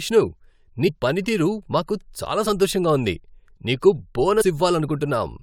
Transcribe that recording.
విష్ణు, నీ పనితీరు మాకు చాలా సంతోషంగా ఉంది, నీకు బోనస్ ఇవ్వాలనుకుంటున్నాం.